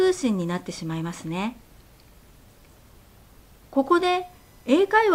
通信になってしまいますねここで英会